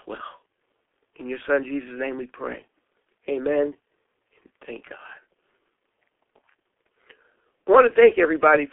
well. In your Son Jesus' name we pray. Amen. And thank God. I want to thank everybody